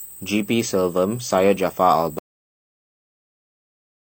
G P Selvam Syed Jaafar Albar and Heng Cheng Hwa